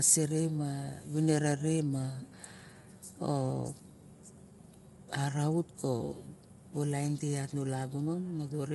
nanesa re ma vinira ma kao araut ko ulaen mo ko ulagunon ma bu nago re